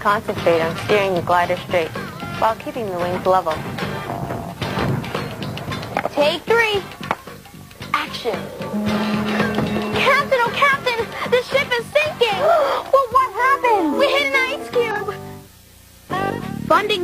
concentrate on steering the glider straight while keeping the wings level. Take three. Action. Captain, oh captain, the ship is sinking. well, what happened? We hit an ice Funding